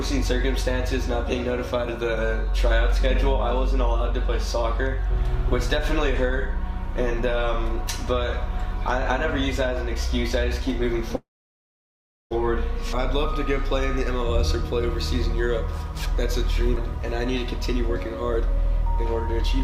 circumstances, not being notified of the tryout schedule, I wasn't allowed to play soccer, which definitely hurt. And um, but I, I, never use that as an excuse. I just keep moving forward. I'd love to go play in the MLS or play overseas in Europe. That's a dream and I need to continue working hard in order to achieve